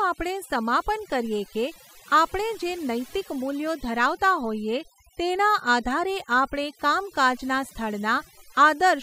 આપણે સમાપન કરીએ કે આપણે જે નૈતિક મૂલ્યો ધરાવતા હોઇએ તેના આધારે આપણે કામકાજના સ્થળના આદર્શ